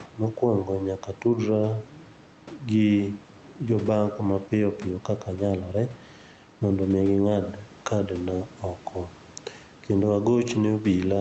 mokwongo nyaka tudra gi jo bank mapiyo piyo kaka nyalore. Mondo mi ging'ad kadna oko. Kendo agocho ne obila